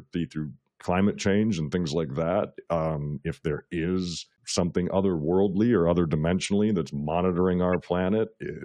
it be through climate change and things like that, um, if there is something otherworldly or other dimensionally that's monitoring our planet,